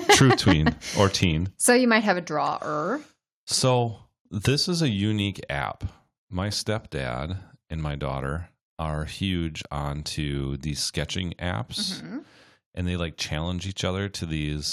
true tween, or teen. So you might have a drawer. So this is a unique app. My stepdad and my daughter are huge onto these sketching apps, mm-hmm. and they like challenge each other to these